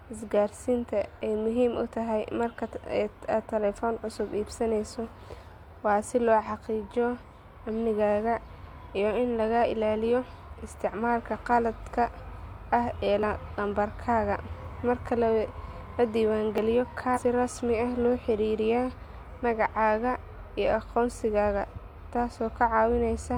isgaarsiinta ay muhiim u tahay marka aad telefoon cusub iibsanayso waa si loo xaqiijiyo amnigaaga iyo in lagaa ilaaliyo isticmaalka qaladka ah ee lambarkaaga. Marka la diiwaangeliyo kaarka, si rasmi ah loo xiriiriyaa magacaaga iyo aqoonsigaaga taasoo ka caawinaysa